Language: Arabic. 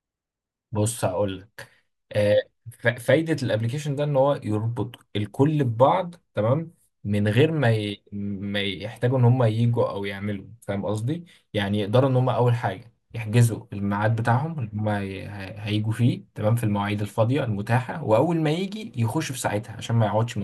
بص هقول لك آه، ف- فايدة الابليكيشن ده ان هو يربط الكل ببعض تمام من غير ما ي... ما يحتاجوا ان هم ييجوا او يعملوا فاهم قصدي يعني يقدروا ان هم اول حاجة يحجزوا الميعاد بتاعهم اللي هم هي- هي- هيجوا فيه تمام في المواعيد الفاضية المتاحة واول ما يجي يخش في ساعتها عشان ما يقعدش